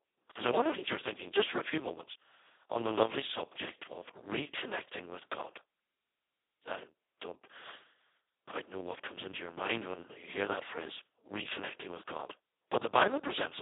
because I want to lead your thinking just for a few moments on the lovely subject of reconnecting with God. I don't quite know what comes into your mind when you hear that phrase, reconnecting with God. But the Bible presents